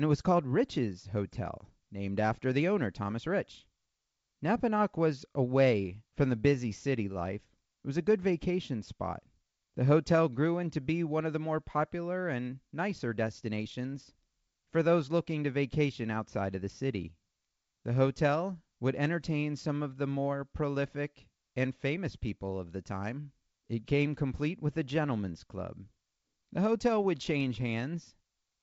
it was called Rich's Hotel, named after the owner, Thomas Rich. Napanoch was away from the busy city life. It was a good vacation spot. The hotel grew into be one of the more popular and nicer destinations for those looking to vacation outside of the city. The hotel would entertain some of the more prolific and famous people of the time. It came complete with a gentlemen's club. The hotel would change hands